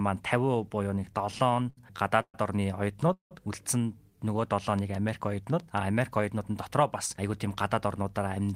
маань 50% буюу нэг 7 гадаад орны оюутнууд үлдсэн нөгөө 7 нэг Америк оюутнууд а Америк оюутнууд нь дотроо бас айгүй тийм гадаад орнуудаараа